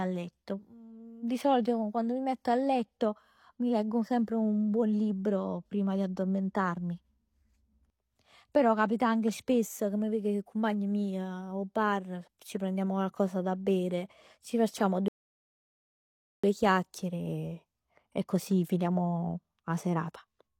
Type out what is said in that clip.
a letto. Di solito quando mi metto a letto mi leggo sempre un buon libro prima di addormentarmi. Però capita anche spesso che m' veg cu 'e cumpagne meje 'o bar. Ci prendiamo qualcosa da bere, ci facciamo due chiacchiere e così finiamo la serata.